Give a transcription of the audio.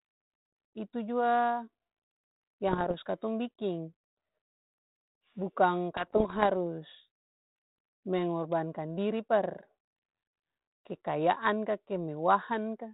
itu jua yang harus katong biking. Bukang katong harus mengorbankan diri par kekayaan ka, kemewahan ka,